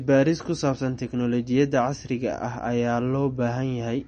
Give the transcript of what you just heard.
baaris ku saabsan tignoolajiyada casriga ah ayaa loo baahan yahay.